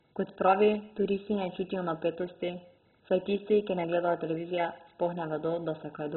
Kot pravi, turisti ne čutijo napetosti, saj tisti, ki ne gledajo televizije, sploh ne vedo, da se kaj